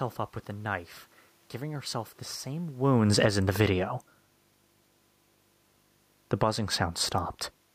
up with a knife, giving herself the same wounds as in the video. The buzzing sound stopped,